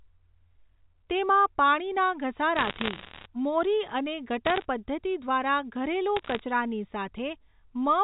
તેમાં પાણીના ઘસારાથી મોરી અને ગટર પદ્ધતિ દ્વારા ઘરેલું કચરાની સાથે મફ